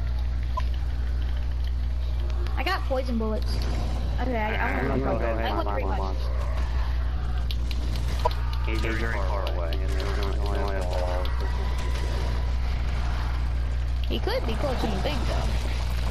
I got poison bullets. Okay, I, I'm, I'm gonna go ahead. I went pretty much. He's very, very far away. He could be closer than you think, though.